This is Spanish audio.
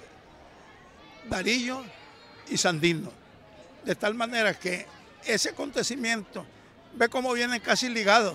Darillo y Sandino. De tal manera que ese acontecimiento. Ve cómo vienen casi ligados